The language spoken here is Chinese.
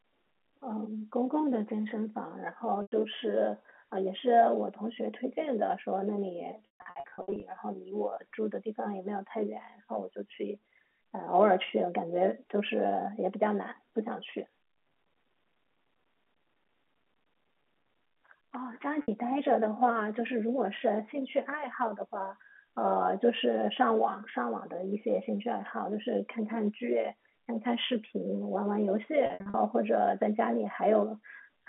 嗯，公共的健身房，然后就是啊、呃也是我同学推荐的，说那里就还可以，然后离我住的地方也没有太远，然后我就去，呃，偶尔去，感觉就是也比较难，不想去。哦，家里待着的话，就是如果是兴趣爱好的话，呃，就是上网上网的一些兴趣爱好，就是看看剧、看看视频、玩玩游戏，然后或者在家里还有